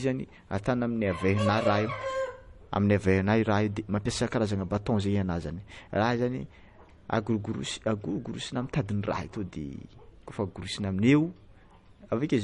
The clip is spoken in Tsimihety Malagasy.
zany ataonao amin'ny aveninao raha io, amin'ny avenao io raha io de mapiasa karazana baton ana zany ana zany akorokorosi- akorokorosinao amin'ny tady igny raha tô de kôfa akorisonao amin'io, avekeo izy